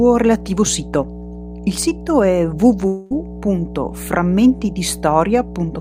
relativo sito. Il sito è www.frammentidistoria.com.